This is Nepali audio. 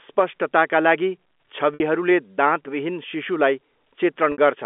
स्पष्टताका लागि, छविहरूले दाँतविहीन शिशुलाई चित्रण गर्छन्।